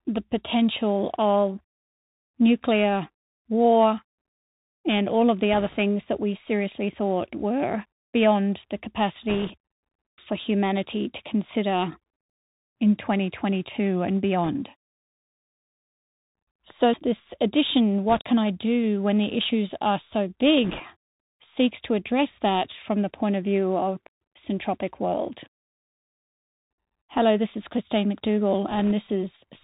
the potential of nuclear war and all of the other things that we seriously thought were beyond the capacity for humanity to consider in 2022 and beyond. So, this edition, What Can I Do When the Issues Are So Big, seeks to address that from the point of view of Syntropic World. Hello, this is Christine McDougall, and this is